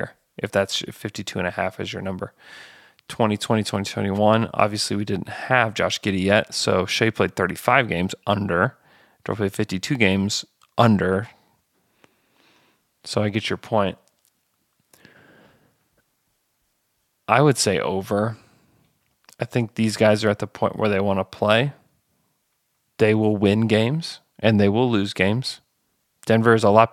year if that's 52 and a half is your number. 2020 2021 obviously we didn't have Josh Giddey yet, so Shai played 35 games under. Dort played 52 games under. So I get your point. I would say over. I think these guys are at the point where they want to play. They will win games and they will lose games. Denver is a lot